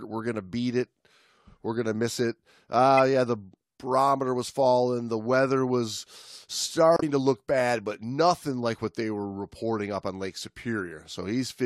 we're gonna beat it, we're gonna miss it. Uh yeah, the barometer was falling, the weather was starting to look bad, but nothing like what they were reporting up on Lake Superior. So he's